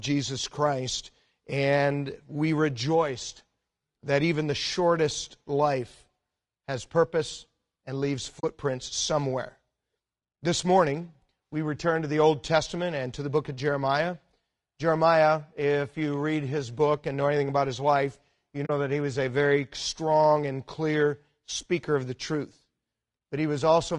Jesus Christ. And we rejoiced that even the shortest life has purpose and leaves footprints somewhere. This morning, we return to the Old Testament and to the book of Jeremiah. Jeremiah, if you read his book and know anything about his life, you know that he was a very strong and clear speaker of the truth. But he was also